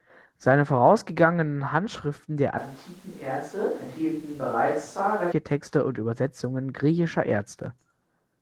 Seine vorausgegangenen "Handschriften der antiken Ärzte" enthielten bereits zahlreiche Texte und Übersetzungen griechischer Ärzte.